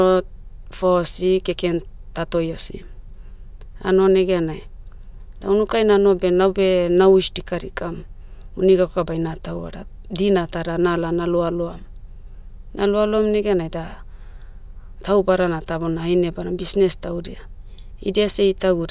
foh osi keken tatoi osi. Anoh neganai, da unukai nanoh beh naube, na wish dikadikam, moni gaukara baina tahua da, dina tada nala na loaloa. Na loaloam negenai da, tau badana ta bona haine badan bisnes taudia. Idiase eitagu